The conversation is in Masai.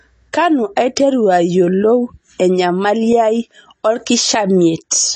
Kanu aiterua ayiolou enyamali ai olkishamiet?